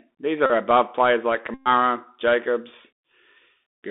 These are above players like Kamara, Jacobs,